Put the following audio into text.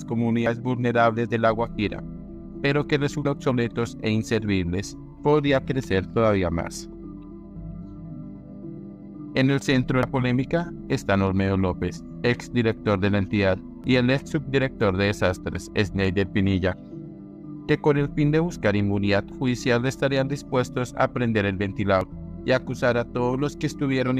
comunidades vulnerables del La pero que resultaron obsoletos e inservibles, podría crecer todavía más. En el centro de la polémica están Olmedo López, exdirector de la entidad, y el ex subdirector de desastres, Sneider Pinilla, que con el fin de buscar inmunidad judicial estarían dispuestos a prender el ventilador y acusar a todos los que estuvieron